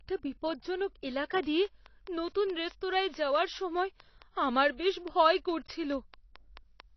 একটা বিপজ্জনক এলাকা দিয়ে নতুন রেস্তোরাঁয় যাওয়ার সময় আমার বেশ ভয় করছিল।